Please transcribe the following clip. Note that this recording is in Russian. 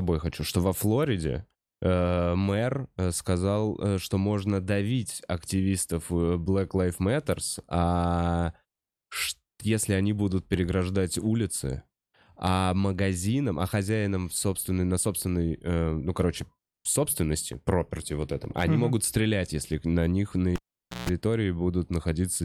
тобой хочу, что во Флориде э, мэр э, сказал, э, что можно давить активистов Black Lives Matters, а если они будут переграждать улицы, а магазинам, а хозяинам собственной, на собственной, ну, короче, собственности, property вот этом, они mm-hmm. могут стрелять, если на них, на, территории будут находиться,